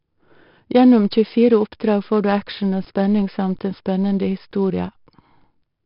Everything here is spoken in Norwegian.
Gjennom 24 oppdrag får du action og spenning samt en spennende historie.